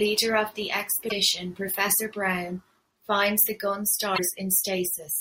leader of the expedition, Professor Brown, finds the Gunstars in stasis.